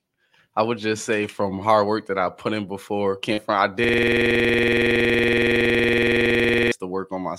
I would just say from hard work that I put in before came from. I did just to work on